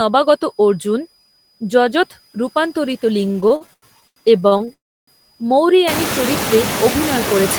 নবাগত অর্জুন যজথ রূপান্তরিত লিঙ্গ এবং মৌরিয়ানি চরিত্রে অভিনয় করেছেন।